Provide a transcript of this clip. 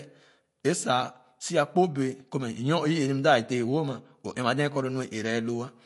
e sa so akpo bɛɛ kɔ mɛ nyor. ɛe-ɛeh m m da de wo ama o ɛm-ma dee kɔ lo nu a aata loo